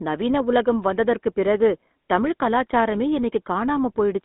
நவீன உலகம் வந்ததற்கு பிறகு தமிழ் கலாச்சாரமே இன்னிக்கு காணாம போயிடுச்சு